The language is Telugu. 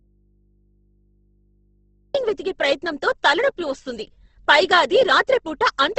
పార్కింగ్ వెతికే ప్రయత్నంతో తలనొప్పి వస్తుంది, పైగా అది రాత్రి పూట అంత